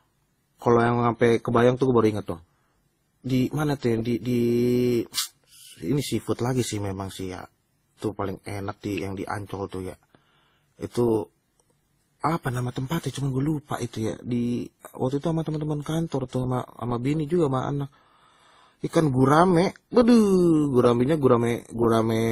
kalau yang ampe kebayang tuh gua baru ingat tuh di mana yang di di ini sih seafood lagi sih memang sih ya, tuh paling enak di yang di ancol tuh ya itu apa nama tempatnye cuman gua lupa itu ye di waktu itu ama temen-temen kantor tuh ama bini juga sama anak, ikan gurame waduh guramenya gurame